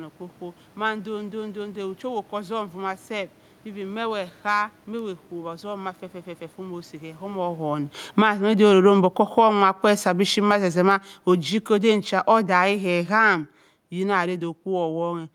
okko-okwop mando-do-do-do awott cho owott ozum wa self efin me ewot ekka me ewott akowabu ozum feh-feh-feh fo mosi ke kommo ohon-a ma orronng bi oki ohohum kwe o’sa bipuyrit ma-zeh-zeh ma ojibu okkoden odabui ke ohom di n’arraa che okko-owonku-a